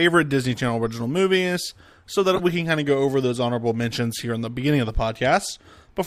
favorite Disney Channel original movies so that we can kind of go over those honorable mentions here in the beginning of the podcast